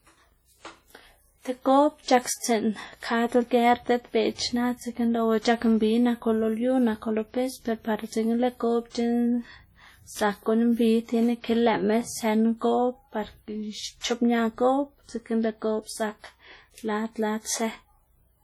tib go'b c̲h̲akstsiꞌn kad lger diꞌt beꞌd xna, dzekna lëꞌwu c̲h̲ak mbi, naku lo lyu, naku lo pis ber par dzekna lëꞌ goꞌb c̲h̲eꞌn zak guꞌnn mbi tiene ke lëꞌma sën goꞌb par ic̲h̲oꞌbña goꞌb, dzekna lëꞌ goꞌb zak lad lad së.